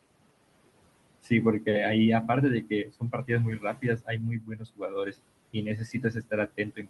Sí, porque ahí, aparte de que son partidas muy rápidas, hay muy buenos jugadores y necesitas estar atento en